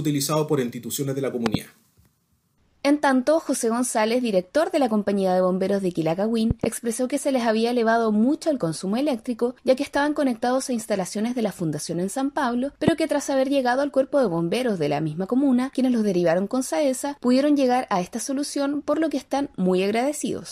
utilizados por instituciones de la comunidad. En tanto, José González, director de la compañía de bomberos de Quilacagüín, expresó que se les había elevado mucho el consumo eléctrico, ya que estaban conectados a instalaciones de la Fundación en San Pablo, pero que tras haber llegado al cuerpo de bomberos de la misma comuna, quienes los derivaron con SAESA, pudieron llegar a esta solución, por lo que están muy agradecidos.